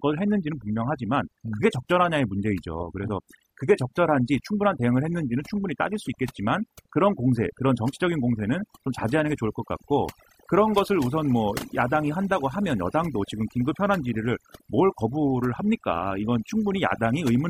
걸 했는지 사실지는 분명하지만 음. 그게 적절하냐의 문제이죠. 그래서 음. 그게 적절한지 충분한 대응을 했는지는 충분히 따질 수 있겠지만 그런 공세, 그런 정치적인 공세는 좀 자제하는 게 좋을 것 같고 그런 것을 우선 뭐 야당이 한다고 하면 여당도 지금 긴급 현안 질의를 뭘 거부를 합니까? 이건 충분히 야당이 의문을